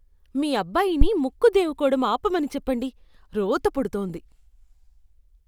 మీ అబ్బాయిని ముక్కు దేవుకోవటం ఆపమని చెప్పండి. రోత పుడుతోంది.